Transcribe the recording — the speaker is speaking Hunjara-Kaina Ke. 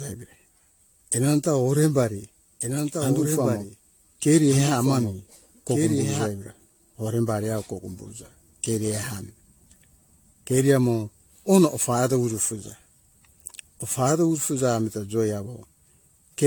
emire enanta orembari andu famo keri eha amami kogombuza eira embare awo kogombuza keri ehami keri amo ono ofado uru fuza ofado ufuza amita joi awo